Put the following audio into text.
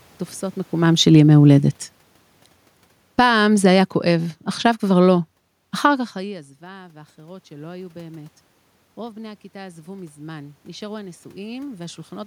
תופסות מקומם של ימי הולדת. פעם זה היה כואב, עכשיו כבר לא. אחר כך ההיא עזבה, ואחרות שלא היו באמת. רוב בני הכיתה עזבו מזמן, נשארו הנשואים, והשולחנות